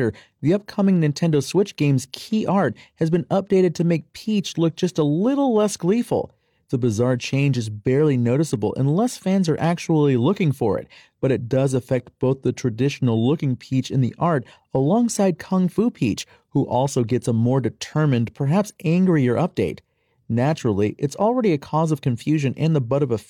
the upcoming Nintendo Switch game's key art has been updated to make Peach look just a little less gleeful. The bizarre change is barely noticeable unless fans are actually looking for it, but it does affect both the traditional looking Peach in the art alongside Kung Fu Peach, who also gets a more determined, perhaps angrier update. Naturally, it's already a cause of confusion and the butt of a